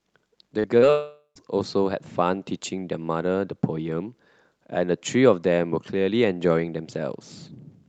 the girls also had fun teaching their mother the poem and the three of them were clearly enjoying themselves